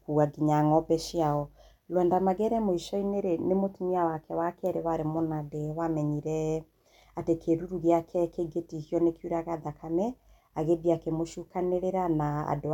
nginya ng'ombe ciao. Luada Magere mũico-inĩ nĩ mũtumia wake wakerĩ aarĩ mũnandĩ wamenyire atĩ kĩruru gĩake kĩngĩtihio nĩ kĩuraga thakame, agĩthiĩ akimũcukanĩrĩra na andũ